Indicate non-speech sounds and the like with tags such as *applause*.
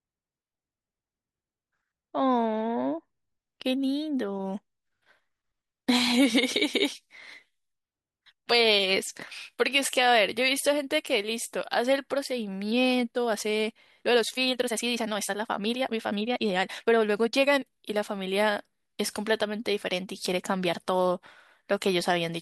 Oh, qué lindo. *laughs* Pues, porque es que, a ver, yo he visto gente que, listo, hace el procedimiento, hace lo de los filtros, y así, dicen, no, esta es la familia, mi familia ideal, pero luego llegan y la familia es completamente diferente y quiere cambiar todo lo que ellos habían